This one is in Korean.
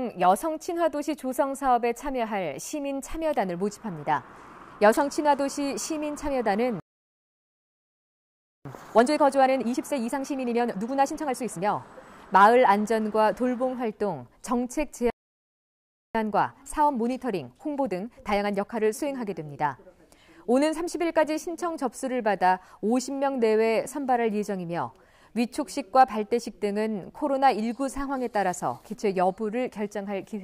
여성 친화도시 조성 사업에 참여할 시민 참여단을 모집합니다. 여성 친화도시 시민 참여단은 원주에 거주하는 20세 이상 시민이면 누구나 신청할 수 있으며 마을 안전과 돌봄 활동, 정책 제안과 사업 모니터링, 홍보 등 다양한 역할을 수행하게 됩니다. 오는 30일까지 신청 접수를 받아 50명 내외 선발할 예정이며 위촉식과 발대식 등은 코로나19 상황에 따라서 개최 여부를 결정할